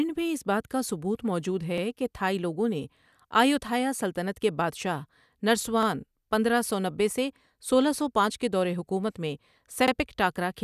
میں ، اس بات کا ثبوت موجود ہے کہ تھائی لوگوں نے آیوتھایا سلطنت کے بادشاہ نرسوان پندرہ سو نبے سے سولہ سو پانچ کے دور حکومت میں سیپک ٹاکرا